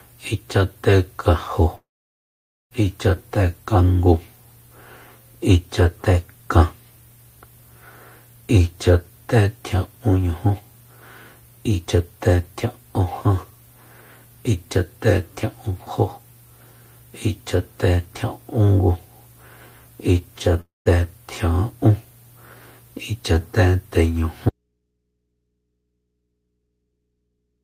Ichatekajo ichatekangu ichatekan ichatetjia'unñujú ichatetjia'unjan ichatetjia'unjó ichatetjia'ungu ichatetjia'ún ichateteñujú